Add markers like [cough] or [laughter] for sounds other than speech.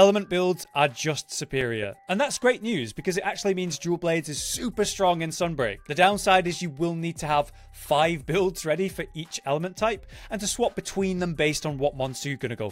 Element builds are just superior. And that's great news because it actually means Dual Blades is super strong in Sunbreak. The downside is you will need to have five [laughs] builds ready for each element type and to swap between them based on what monster you're going to go